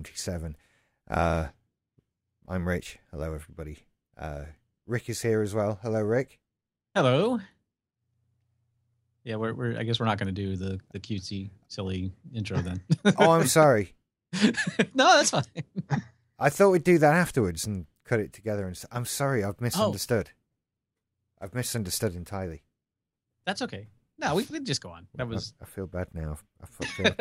Uh, I'm Rich. Hello, everybody. Uh, Rick is here as well. Hello, Rick. Hello. Yeah, we're, we're I guess we're not going to do the the cutesy silly intro then. oh, I'm sorry. no, that's fine. I thought we'd do that afterwards and cut it together. And i am sorry, I've misunderstood. Oh. I've misunderstood entirely. That's okay. No, we can just go on. That was. I, I feel bad now. I fucked